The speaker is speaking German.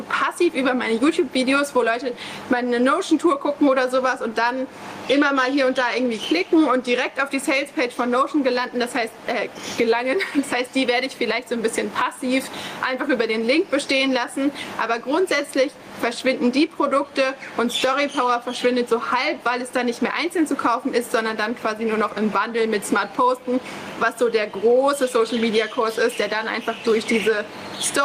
passiv über meine YouTube-Videos, wo Leute meine Notion-Tour gucken oder sowas und dann immer mal hier und da irgendwie klicken und direkt auf die Sales-Page von Notion gelanden, das heißt, äh, gelangen. Das heißt, die werde ich vielleicht so ein bisschen passiv einfach über den Link bestehen lassen. Aber grundsätzlich verschwinden die Produkte und Story Power verschwindet so halb, weil es dann nicht mehr einzeln zu kaufen ist, sondern dann quasi nur noch im Bundle mit Smart Posten was so der große Social Media Kurs ist, der dann einfach durch diese